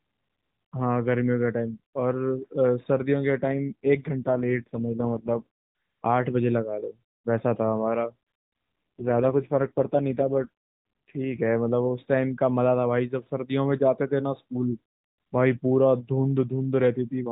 हाँ गर्मियों के टाइम और अ, सर्दियों के टाइम एक घंटा लेट समझ लो मतलब आठ बजे लगा लो वैसा था हमारा ज्यादा कुछ फर्क पड़ता नहीं था बट ठीक है मतलब उस टाइम का मजा था भाई जब सर्दियों में जाते थे ना स्कूल भाई पूरा धुंध धुंध रहती थी